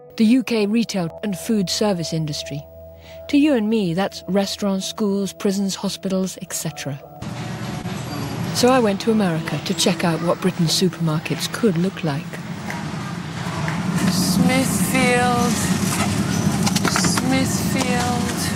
the UK retail and food service industry. To you and me, that's restaurants, schools, prisons, hospitals, etc. So I went to America to check out what Britain's supermarkets could look like. Smithfield, Smithfield.